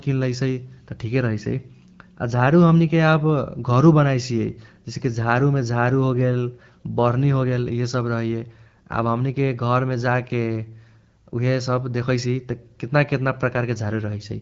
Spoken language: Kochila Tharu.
किन्लेईसै त ठीके रहैसै । आ झारू हमनीके आब घरहु बनाइसियै, जैसे कि झारूमे झारू होगेल, बर्हनि होगेल इहेसब रहैये । आब हमनीके घरमे जाके उइहेसब देखैसि त केतना केतना प्रकारके झारू रहैसै।